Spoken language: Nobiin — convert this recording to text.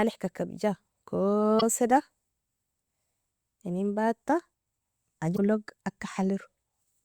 malihka kapja kosida, inenbata ajowlog agka halero.